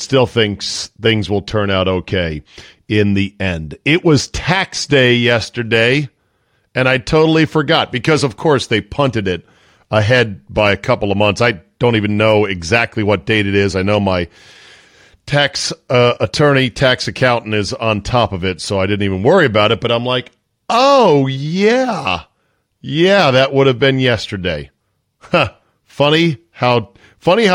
still thinks things will turn out okay in the end. It was tax day yesterday, and I totally forgot because, of course, they punted it ahead by a couple of months. I don't even know exactly what date it is. I know my tax uh, attorney, tax accountant is on top of it, so I didn't even worry about it. But I'm like, oh yeah, yeah, that would have been yesterday. Funny how funny how